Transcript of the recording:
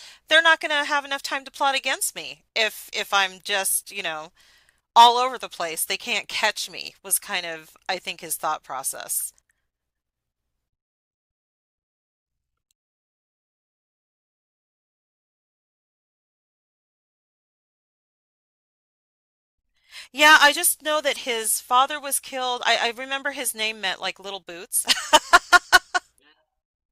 they're not going to have enough time to plot against me. If if I'm just, you know, all over the place, they can't catch me, was kind of, I think, his thought process. Yeah, I just know that his father was killed. I, I remember his name meant like little boots.